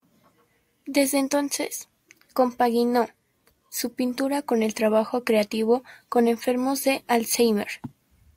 Desde entonces, compaginó su pintura con el trabajo creativo con enfermos de Alzheimer.